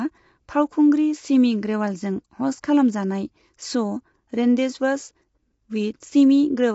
फावखुंग्रि सिमी ग्रेवालजों ह'स्ट खालामजानाय श' 'रेण्डेजवास विथ सिमी